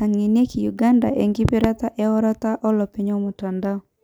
enaitengenieki Uganda enkipirta eorata olopeny omutandao.